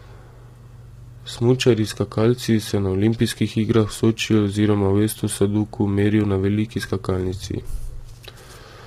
Smučarji skakalci se na olimpijskih igrah v Sočiju oziroma v Esto Sadoku merijo na veliki skakalnici.